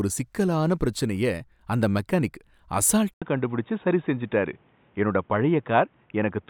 ஒரு சிக்கலான பிரச்சனைய அந்த மெக்கானிக் அசால்ட்டா கண்டுபிடிச்சு சரிசெஞ்சுட்டாரு, என்னோட பழைய கார் எனக்கு